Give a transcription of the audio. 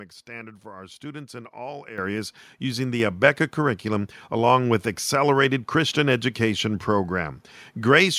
standard for our students in all areas using the Abeka curriculum along with accelerated Christian education program. Grace